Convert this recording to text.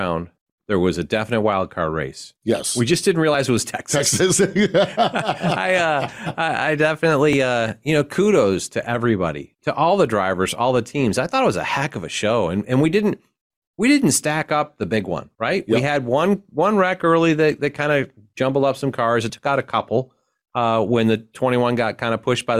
round there was a definite wild card race. Yes, we just didn't realize it was Texas. Texas. I, uh, I, I definitely, uh, you know, kudos to everybody, to all the drivers, all the teams. I thought it was a heck of a show, and and we didn't we didn't stack up the big one, right? Yep. We had one one wreck early that, that kind of jumbled up some cars. It took out a couple uh, when the 21 got kind of pushed by